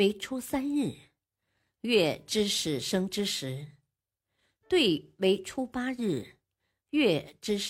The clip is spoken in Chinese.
为初三日月之始生之时，兑为初八日月之